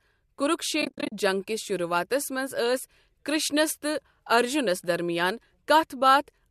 کروکشیتر جنگ کِس شروعاتس منٛز ٲس کرشنس تہٕ ارجُنَس درمیان کتھ باتھ